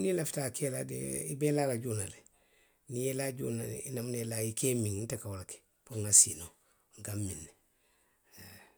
niŋ i lafita ke la dee i be i laa la juuna le. Niŋ i ye i laa juuna le, i nanna i laa la i ka i miŋ; nte ka wo le ke. puru nŋa siinoo., nka nmiŋ ne, haa